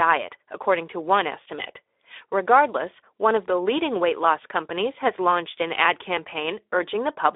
diet, according to one estimate. Regardless, one of the leading weight loss companies has launched an ad campaign urging the public